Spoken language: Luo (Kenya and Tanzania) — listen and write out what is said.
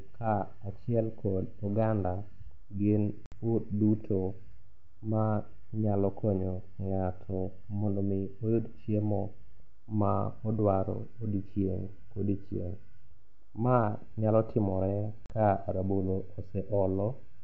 ka achiel kod oganda gin pur duto ma nyalo konyo ng'ato mondo omi oyud chiemo ma odwaro odiochieng' kodiochieng'. Ma nyalo timore ka rabolo oseolo